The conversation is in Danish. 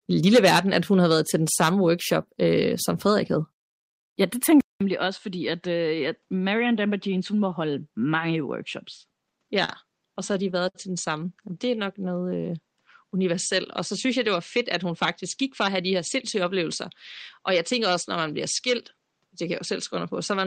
lille verden, at hun havde været til den samme workshop, øh, som Frederik havde. Ja, det tænker jeg nemlig også, fordi at, øh, at Marian Denver Jeans, hun må holde mange workshops. Ja, og så har de været til den samme. Jamen, det er nok noget øh, universelt. Og så synes jeg, det var fedt, at hun faktisk gik for at have de her sindssyge oplevelser. Og jeg tænker også, når man bliver skilt, det kan jeg jo selv skrive på, så er man måske